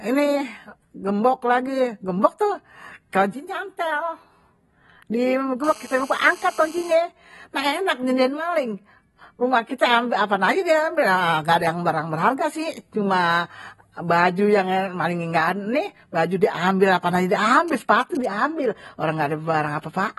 ni, gembok lagi, gembok tuh kuncinye nyantel digembok kite lupa angkat kuncinye, nah enak nyediain maling, rumah kite apaan aje diambil, ga ada barang berharga sih cumin, baju yang diambil apaan aje diambil, sepatu diambil orang kagak ada barang apa apaan